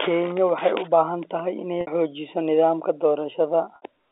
Kenya waxay u baahan tahay inay xoojiso nidaamka doorashada.